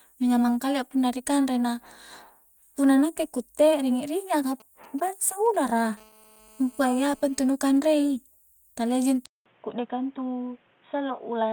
nyamang kalea punna ri kanre i na punna nakke ku itte ringik-ringik a ka a'bangsa ulara angkua a ei apantu nu kanrei talia ji intu kedde ka intu sallo ulara